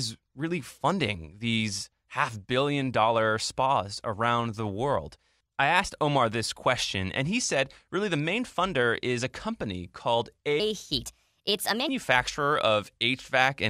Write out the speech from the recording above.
is really funding these half billion dollar spas around the world? I asked Omar this question, and he said really the main funder is a company called A Heat. It's a manufacturer of HVAC